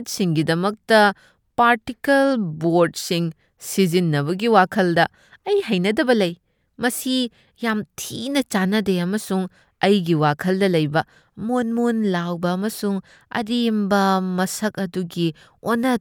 ꯀꯥꯕꯤꯅꯦꯠꯁꯤꯡꯒꯤꯗꯃꯛꯇ particle ꯕꯣꯔ꯭ꯗꯁꯤꯡ ꯁꯤꯖꯤꯟꯅꯕꯒꯤ ꯋꯥꯈꯜꯗ ꯑꯩ ꯍꯩꯅꯗꯕ ꯂꯩ꯫ ꯃꯁꯤ ꯌꯥꯝ ꯊꯤꯅꯥ ꯆꯥꯅꯗꯦ ꯑꯃꯁꯨꯡ ꯑꯩꯒꯤ ꯋꯥꯈꯜꯗ ꯂꯩꯕ ꯃꯣꯟ ꯃꯣꯟ ꯂꯥꯎꯕ ꯑꯃꯁꯨꯡ ꯑꯔꯦꯝꯕ ꯃꯁꯛ ꯑꯗꯨꯒꯤ ꯑꯣꯟꯅ